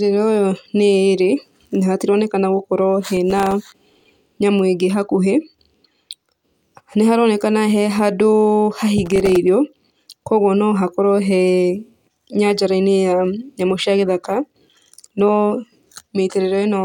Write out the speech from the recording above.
ĩyo nĩ ĩrĩ, na hatironekana gũkorwo hena nyamũ ĩngĩ hakuhĩ. Nĩharonekana he handũ hahingĩrĩirio kuoguo no hakorwo he nyanjara-inĩ ya nyamũ cia gĩthaka no mĩitĩrĩro ĩno